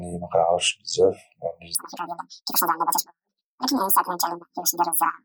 يعني ما كانعرفش بزاف يعني ما عنديش زعما فكره ديال كيفاش نزرع نباتات ولا الورود ولكن مستعد نتعلم كيفاش ندير الزراعه